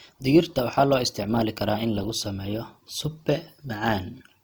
Digirta waxaa loo isticmaali karaa in lagu sameeyo suppe macaan.